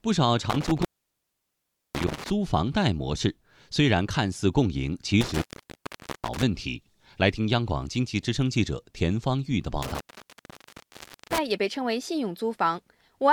不少长租房贷模式，虽然看似共赢，其问题。来听央广经济之声记者田方玉的报贷也被称为信用租房。我